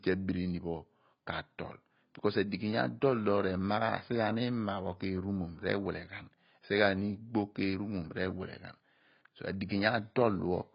abirmi pho k'atol because adigey adol pho r'esighe ghan ni ima pho k'erumom re/bila gham so adigety adol pho